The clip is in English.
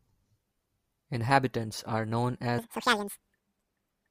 Inhabitants are known as "Sochaliens".